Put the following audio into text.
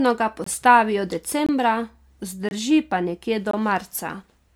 ga postavijo decembra, zdrži pa nekje do marca.